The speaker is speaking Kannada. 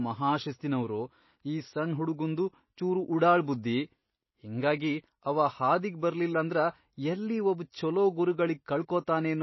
ಮಹಾಶಿಸ್ತಿನವ್ರು, ಈ ಸಣ್ ಹುಡುಗುಂದು ಚೂರು ಉಡಾಳ್ ಬುದ್ಧಿ, ಹಿಂಗಾಗಿ ಅವಾ ಹಾದಿಗಿ ಬರ್ಲಿಲ್ಲಂದ್ರ ಯಲ್ಲಿ ಒಬ್ ಛೊಲೋ ಗುರುಗಳಿಗ್ ಕಳಕೋತಾನೇನೋ